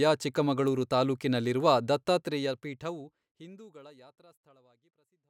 ಚಿಕ್ಕಮಗಳೂರು ತಾಲ್ಲೂಕಿನಲ್ಲಿರುವ ದತ್ತಾತ್ರೇಯ ಪೀಠವು ಹಿಂದೂಗಳ ಯಾತ್ರಾಸ್ಥಳವಾಗಿ